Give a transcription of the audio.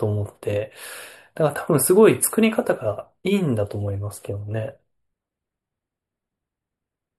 思って。だから多分すごい作り方がいいんだと思いますけどね。